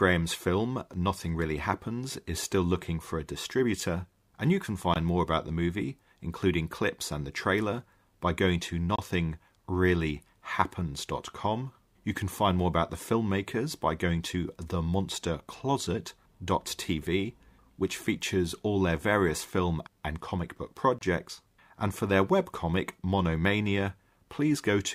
Graham's film, Nothing Really Happens, is still looking for a distributor, and you can find more about the movie, including clips and the trailer, by going to nothingreallyhappens.com. You can find more about the filmmakers by going to themonstercloset.tv, which features all their various film and comic book projects. And for their webcomic, Monomania, please go